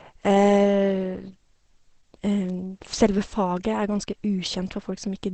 f Selve faget er ganske ukjent for folk som ikke